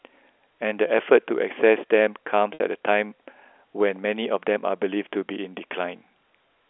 and the effort to assess them comes at a time when many of them are believed to be in decline